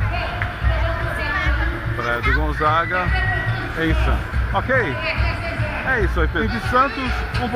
Praia do Gonzaga em é Santos. Ok? É isso aí, pessoal. de Santos, um